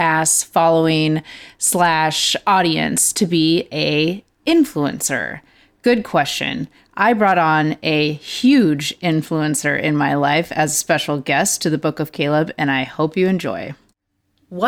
ass following slash audience to be a influencer? Good question. I brought on a huge influencer in my life as a special guest to the Book of Caleb, and I hope you enjoy.